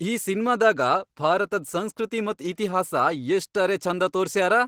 ಈ ಸಿನ್ಮಾದಾಗ ಭಾರತದ್ ಸಂಸ್ಕೃತಿ ಮತ್ತ್ ಇತಿಹಾಸ ಎಷ್ಟರೆ ಛಂದ ತೋರ್ಸ್ಯಾರ.